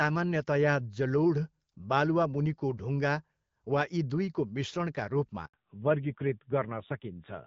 सामान्यतया जलोढ, बालुवा मुनिको डुङ्गा, वा यी दुईको मिश्रणका रूपमा वर्गीकृत गर्न सकिन्छ।